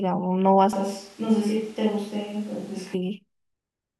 digamos, no vas a, s- no sé si a ti te guste, pues, escribir.